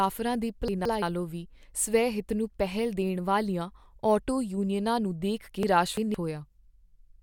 ਮੁਸਾਫਰਾਂ ਦੀ ਭਲਾਈ ਨਾਲੋਂ ਵੀ ਸਵੈ ਹਿੱਤ ਨੂੰ ਪਹਿਲ ਦੇਣ ਵਾਲੀਆਂ ਆਟੋ ਯੂਨੀਅਨਾਂ ਨੂੰ ਦੇਖ ਕੇ ਨਿਰਾਸ਼ ਹੋਇਆ